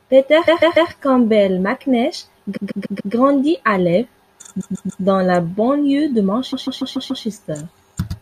Peter Campbell McNeish grandit à Leigh, dans la banlieue de Manchester.